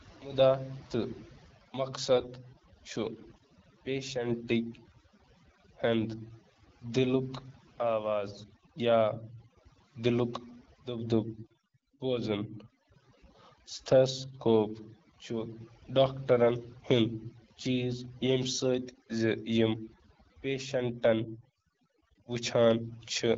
یُس ڈاکٹر مریضن ہٕندِ دِلٕچ دھڑکن چیک کرنہٕ خٲطرٕ استعمال کران